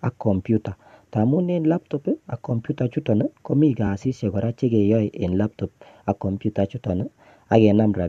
ak komyuta tamun eng labtob ak komyutaisiek chuton komiten kasisiek kora chekeyoe eng laptop ak kompyutaisiekchuton ak kenam